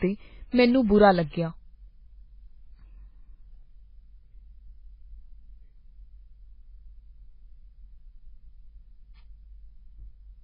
ਅਤੇ ਮੈਨੂੰ ਬੁਰਾ ਲੱਗਿਆ ।